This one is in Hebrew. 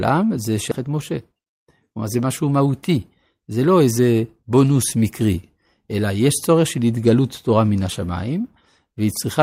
העולם זה שהשם את משה. כלומר, זה משהו מהותי, זה לא איזה בונוס מקרי, אלא יש צורך של התגלות תורה מן השמיים, והיא צריכה